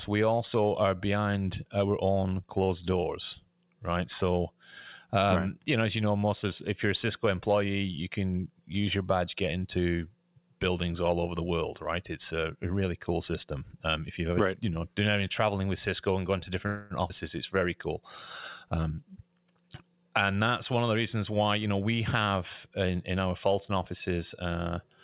we also are behind our own closed doors, right? So, um, right. you know, as you know, most of if you're a Cisco employee, you can use your badge get into buildings all over the world, right? It's a, really cool system. Um, if you've right. you know, doing any traveling with Cisco and going to different offices, it's very cool. Um, and that's one of the reasons why, you know, we have in, in our Fulton offices uh,